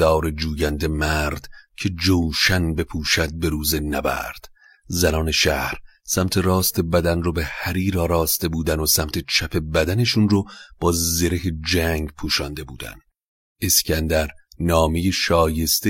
کردار مرد که جوشن بپوشد به روز نبرد زنان شهر سمت راست بدن رو به حریر راسته بودن و سمت چپ بدنشون رو با زره جنگ پوشانده بودن اسکندر نامی شایسته